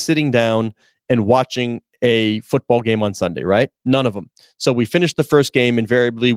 sitting down and watching a football game on Sunday, right? None of them. So we finish the first game. Invariably,